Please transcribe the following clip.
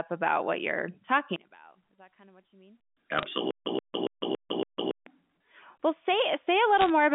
up about what you're talking about. Is that kind of what you mean? Absolutely. Well, say say a little more